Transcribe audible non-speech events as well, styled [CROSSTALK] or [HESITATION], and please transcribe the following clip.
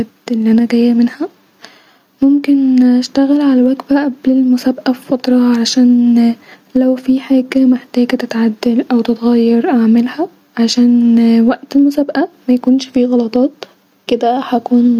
الي انا جايه منها-ممكن [HESITATION] اشتغل على الوجبه قبل المسابقه بفتره عشا-ن [HESITATION] لو في حاجه محتاجه تتعدل او تتغير أعملها-عشا-ن وقت المابقه ميكونش فيه غلطات-كدا هكون